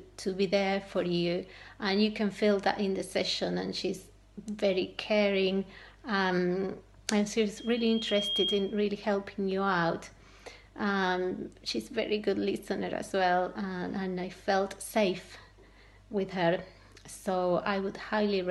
to be there for you, and you can feel that in the session. And she's very caring, um, and she's really interested in really helping you out. Um, she's very good listener as well, and, and I felt safe with her. So I would highly